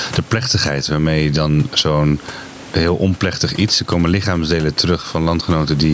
de plechtigheid waarmee dan zo'n heel onplechtig iets. Er komen lichaamsdelen terug van landgenoten die